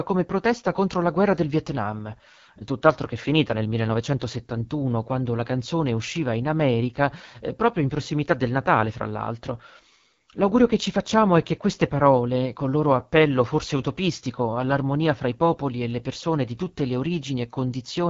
come protesta contro la guerra del Vietnam, tutt'altro che finita nel 1971 quando la canzone usciva in America, eh, proprio in prossimità del Natale fra l'altro. L'augurio che ci facciamo è che queste parole, col loro appello forse utopistico all'armonia fra i popoli e le persone di tutte le origini e condizioni,